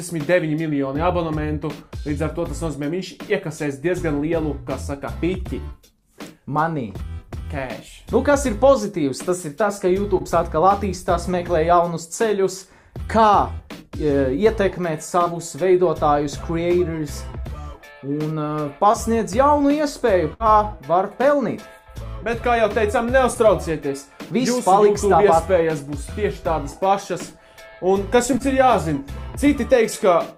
39 miljoni abonementu. Līdz ar to tas nozīmē, viņš iekasēs diezgan lielu, kā saka, piķi. Money. Cash. Nu, kas ir pozitīvs? Tas ir tas, ka YouTube atkal attīstās, meklē jaunus ceļus, kā e, ietekmēt savus veidotājus, creators, un uh, pasniedz jaunu iespēju, kā var pelnīt. Bet, kā jau teicām, neuztraucieties. Viss paliks YouTube tāpat. Iespējas būs tieši tādas pašas. Un kas jums ir jāzina? Citi teiks, ka,